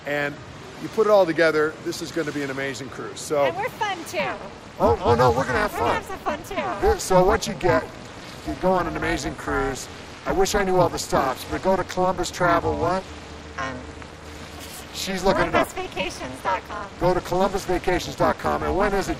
and you put it all together, this is going to be an amazing cruise. So and we're fun too. Oh, oh no, we're going to have fun. We're going to have some fun too. This, so what you get, you go on an amazing cruise. I wish I knew all the stops, but go to Columbus Travel what? Um, She's looking it up. ColumbusVacations.com. Go to ColumbusVacations.com. And when is it,